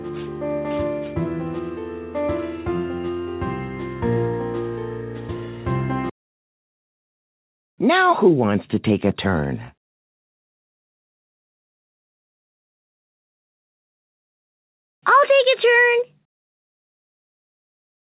Now who wants to take a turn? I'll take a turn.